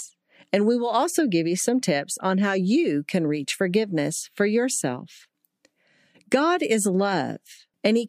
and we will also give you some tips on how you can reach forgiveness for yourself. God is love, and He